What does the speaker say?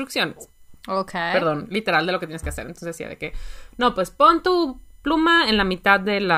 instrucciones. Perdón, literal de lo que tienes que hacer. Entonces decía de que, no, pues pon tu pluma en la mitad de